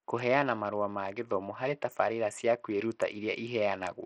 Kũheana marũa ma gĩthomo harĩ tabarĩra cia kwĩruta ĩrĩa ĩheanagwo.